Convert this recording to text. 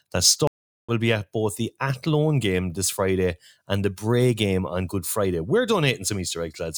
that Stall will be at both the Athlone game this Friday and the Bray game on Good Friday. We're donating some Easter eggs, lads,